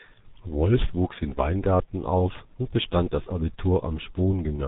Wolf wuchs in Weingarten auf und bestand das Abitur am Spohn-Gymnasium